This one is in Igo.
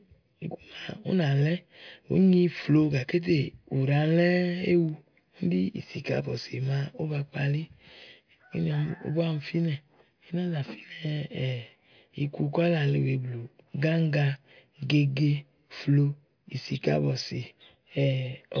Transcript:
iku màa ú nàa lɛ̀ ùú nyì flòo gàké tè ù ɖalɛ̃ éwu úndi ɖíìsìkabɔ̀sì màa ówò ba kpalí kíni búá ɔmi fínɛ̀ íná zà fínɛ iku kɔ̀là le wèeè blɔ gáŋga, gege, flòo, ìsìkabɔ̀sì